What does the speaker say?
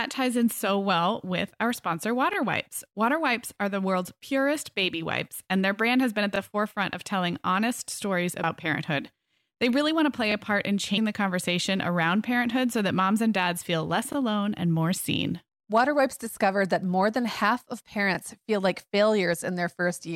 that ties in so well with our sponsor, Water Wipes. Water Wipes are the world's purest baby wipes, and their brand has been at the forefront of telling honest stories about parenthood. They really want to play a part in changing the conversation around parenthood so that moms and dads feel less alone and more seen. Waterwipes discovered that more than half of parents feel like failures in their first